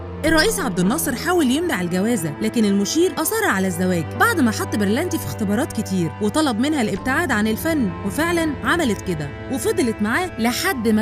الرئيس عبد الناصر حاول يمنع الجوازة لكن المشير أصر على الزواج بعد ما حط برلانتي في اختبارات كتير وطلب منها الابتعاد عن الفن وفعلا عملت كده وفضلت معاه لحد ما